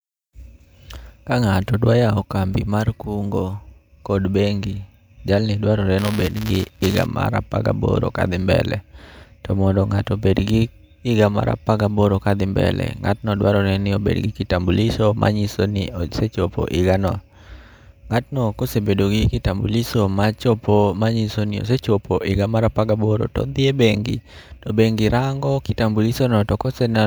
Ka ng'ato dwa yao kambi mar kungo kod bengi, jalno dwaroreni obed gi higa mar apar ga boro ka dhi mbele. To mondo ng'ato obed gi higa mar par ga boro ka dhi mbele. Ngatno dwarore ni obed gi kitambulisho ma ng'iso ni osechopo higa mar par ga boro to odhi e bengi to bengi rango kitambulisho no to koseneno